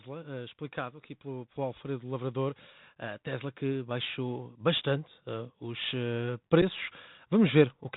Tesla uh, explicado aqui pelo, pelo Alfredo Lavrador. Uh, Tesla que baixou bastante uh, os preços. Vamos ver o que